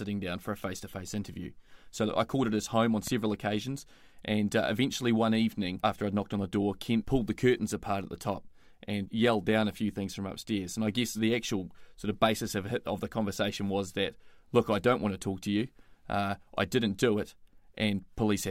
sitting down for a face to face interview. So I called at his home on several occasions, and uh, eventually one evening, after I'd knocked on the door, Kent pulled the curtains apart at the top and yelled down a few things from upstairs. And I guess the actual sort of basis of, of the conversation was that, look, I don't want to talk to you. Uh, I didn't do it, and police